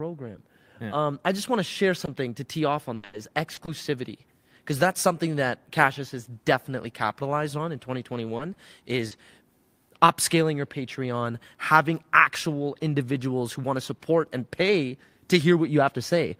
program. Um, I just want to share something to tee off on that is exclusivity because that's something that Cassius has definitely capitalized on in 2021 is upscaling your Patreon, having actual individuals who want to support and pay to hear what you have to say.